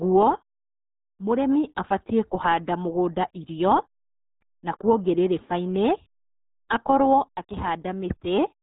ũguo, mũrĩmi abatiĩ kũhaanda mũgũnda irio, nakuo ngĩrĩrĩba-inĩ, akorwo akihanda mĩtĩ